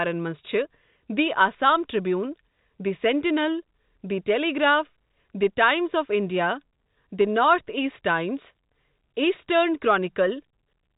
منٛز چھِ the Assam Tribune, the Sentinel, the Telegraph, the Times of India, the North East Times, Eastern chronicle